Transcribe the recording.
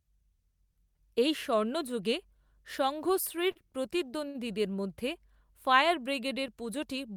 ওই স্বর্ণযুগে সঙ্ঘশ্রীর প্রতিদ্বন্দ্বীদের মধ্যে, ফায়ার ব্রিগেডের, পুজোটি,